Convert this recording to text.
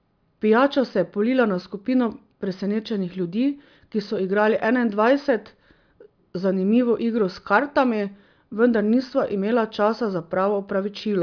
Pijača se je polila na skupino presenečenih ljudi, ki so igrali enaindvajset, zanimivo igro s kartami, vendar nisva imela časa za pravo opravičilo.